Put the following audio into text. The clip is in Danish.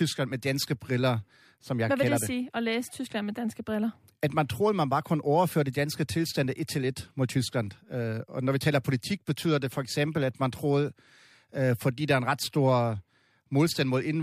Tyskland med danske briller, som jeg kalder det. Hvad vil det sige, at læse Tyskland med danske briller? At man troede, man bare kunne overføre de danske tilstande et til et mod Tyskland. Øh, og når vi taler politik, betyder det for eksempel, at man troede, øh, fordi der er en ret stor modstand mod